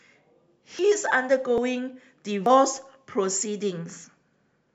he is undergoing divorce proceedings